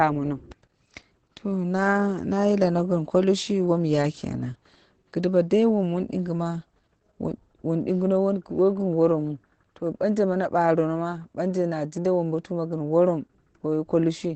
Kamono to na na yilana gin ko lushu wom ya kenan. Ki duwa dai wom dingi wun dingino woi gin woromwu. To ɓanje na ɓarenoma, ɓanje na jinda wombotuma gin worom woi kolushu